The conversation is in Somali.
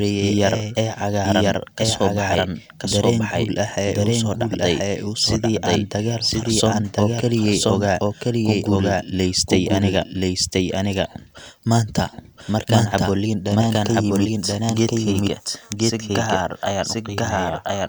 horreeyay ee yar ee cagaaran kasoo baxay, dareen guul ah ayaa igusoo dhacday sidii aan dagaal qarsoon oo keligay ogaa ku gulleystay aniga. Maanta markaan cabbo liin dhanaan ka yimid geedkayga, si gaar ayaan